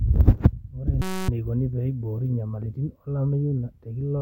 ore eneikoni pee eiboori enyamalitin olameyu te kila